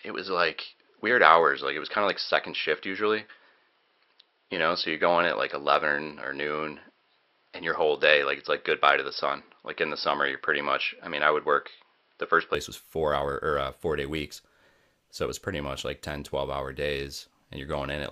it was like weird hours. Like it was kind of like second shift usually, you know? So you go in at like 11 or noon and your whole day, like it's like goodbye to the sun. Like in the summer, you're pretty much, I mean, I would work, the first place was four hour or uh, four day weeks. So it was pretty much like 10, 12 hour days. And you're going in at